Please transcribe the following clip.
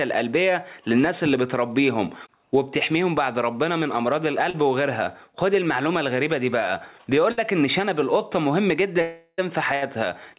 القلبية للناس اللي بتربيهم وبتحميهم بعد ربنا من امراض القلب وغيرها خد المعلومه الغريبه دي بقى بيقولك ان شنب القطه مهم جدا في حياتها